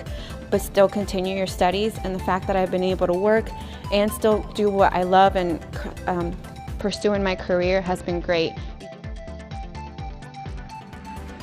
but still continue your studies and the fact that I've been able to work and still do what I love and um, pursue in my career has been great.